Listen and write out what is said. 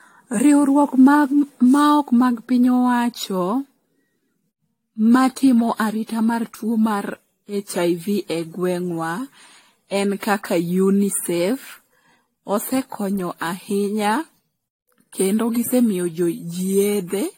Riwruok maok mag piny owacho matimo arita mar tuo mar HIV e gweng'wa en kaka UNICEF. Osekonyo ahinya kendo gisemiyoji yedhe